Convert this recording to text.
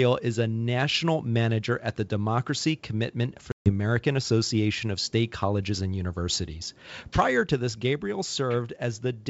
is a national manager at the Democracy Commitment for American Association of State Colleges and Universities. Prior to this, Gabriel served as the